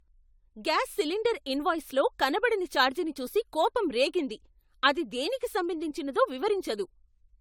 Gas cylinder ఇన్వాయిస్లో కనబడని ఛార్జ్ని చూసి కోపం రేగింది, అది దేనికి సంబంధించినదో వివరించదు.